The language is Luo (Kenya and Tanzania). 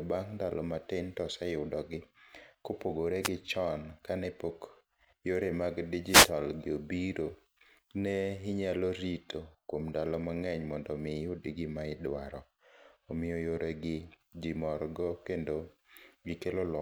bang' ndalo matin to oseyudo gi. Kopogore gi chon kane pok yore mag digital gi obiro ne inyalo rito kuom ndalo mang'eny mondo iyud gimidwaro. Omiyo yore gi ji mor go kendo gikelo